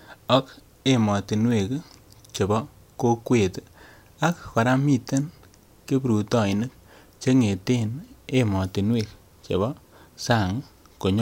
ak chebo emotinwek chebo kokwet ak kora miten kiprutoinik Che ngeten emotinwek ab sang